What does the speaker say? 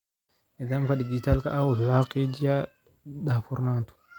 Nidaamka dhijitaalka ah wuxuu xaqiijinayaa daahfurnaanta.